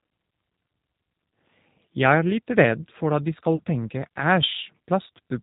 - Jeg er litt redd for at de skal tenke "æsj, plastpupper".